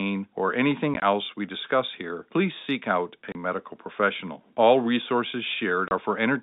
pain, or anything else we discuss here, please seek out a medical professional. All resources shared are for